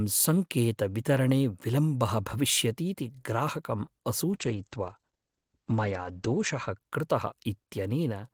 सङ्केतवितरणे विलम्बः भविष्यतीति ग्राहकम् असूचयित्वा मया दोषः कृतः इत्यनेन